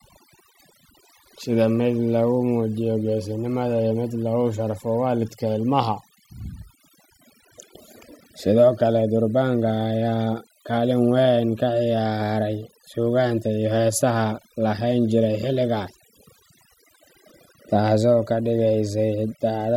sida mid lagu muujiyo geesinimada iyo mid lagu sharfayo waalidka ilmaha. Sidoo kale, durbaanka ayaa kaalin weyn ka ciyaarayay suugaanta iyo heesaha la laheyn jiray xilligaas, taasoo ka dhigaysay dhacdada